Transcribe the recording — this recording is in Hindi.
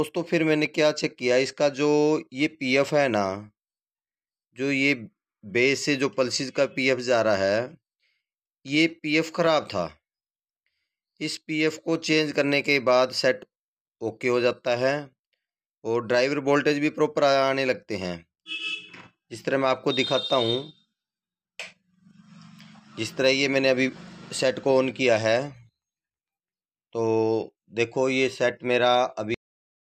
दोस्तों फिर मैंने क्या चेक किया इसका जो ये पीएफ है ना जो ये बेस से जो पल्सिस का पीएफ जा रहा है ये पीएफ ख़राब था इस पीएफ को चेंज करने के बाद सेट ओके हो जाता है और ड्राइवर वोल्टेज भी प्रॉपर आने लगते हैं जिस तरह मैं आपको दिखाता हूँ जिस तरह ये मैंने अभी सेट को ऑन किया है तो देखो ये सेट मेरा अभी